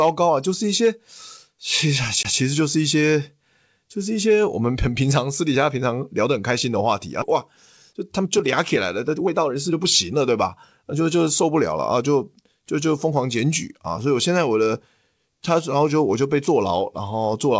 糟糕啊，就是一些其实其实就是一些就是一些我们平平常私底下平常聊得很开心的话题啊，哇，就他们就俩起来这味道人士就不行了，对吧？那就就受不了了啊，就。就就疯狂检举啊，所以我现在我的他，然后就我就被坐牢，然后坐牢